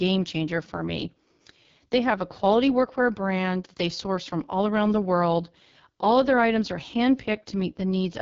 game changer for me. They have a quality workwear brand that they source from all around the world. All of their items are handpicked to meet the needs